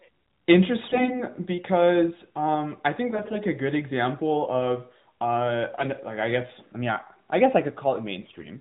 interesting because um, I think that's like a good example of uh, an, like I guess I mean I, I guess I could call it mainstream.